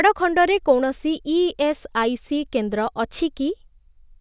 ଝାଡ଼ଖଣ୍ଡରେ କୌଣସି ଇଏସ୍ଆଇସି କେନ୍ଦ୍ର ଅଛି କି?